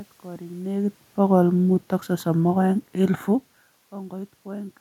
koriik negit 532,000 kongoit kwaeng